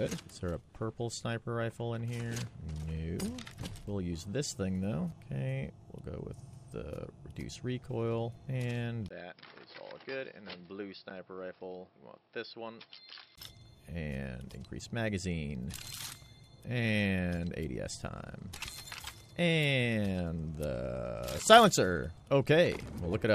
Is there a purple sniper rifle in here? No. We'll use this thing, though. Okay, we'll go with the reduced recoil. And that is all good. And then blue sniper rifle. You want this one. And increased magazine. And ADS time. And the silencer. Okay. Well, look at